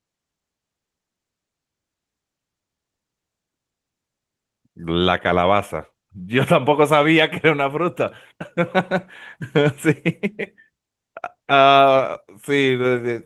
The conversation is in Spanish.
La calabaza. Yo tampoco sabía que era una fruta. Sí. Ah, sí, de, de-